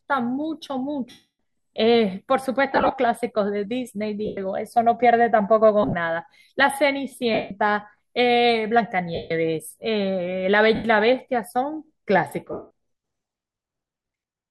mucho, mucho, es, por supuesto, los clásicos de Disney, Diego, eso no pierde tampoco con nada. La Cenicienta, eh, Blancanieves, eh, La Bella y la Bestia son clásicos.